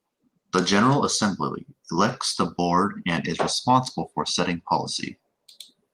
The General Assembly elects the Board and is responsible for setting policy.